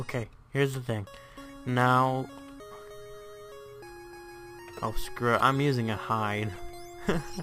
okay. Here's the thing. Now... Oh, screw it. I'm using a hide.